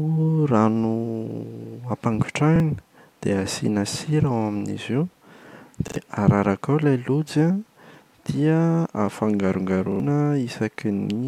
rano ampangotrahina dia asiana sira ao amin’izy io dia araraka ao ilay lojy an. Dia afangarongaroana isaky ny